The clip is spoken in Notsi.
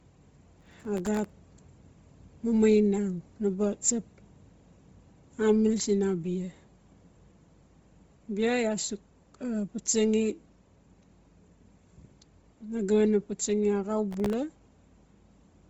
agat mamainang anaba tsap amil sin abia bia iaa suk putsingi putsingi saxau bula